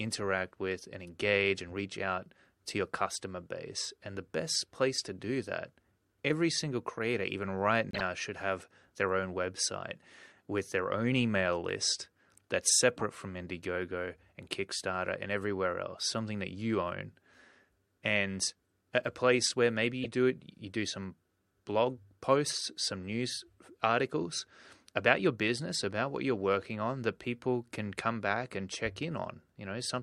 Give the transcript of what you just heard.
interact with and engage and reach out to your customer base. And the best place to do that, every single creator, even right now, should have their own website with their own email list that's separate from Indiegogo and Kickstarter and everywhere else, something that you own and a place where maybe you do it, you do some blog posts, some news articles about your business, about what you're working on that people can come back and check in on. You know, something